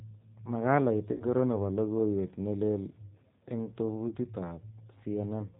Makalait ingiro nebo logoiwek neleel eng tovutit ab C.N N